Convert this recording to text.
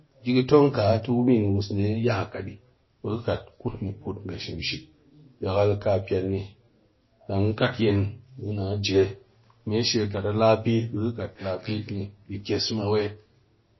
kɨ tong ka ni te wubin ni ka tal ka dɨ yakal kaapen ni dang kat yine ni ɓe ɗɨ jee. Mee shi kat lapit ɓe kɨ kat kes ɗɨ maa weet ni ɗɨ yet ka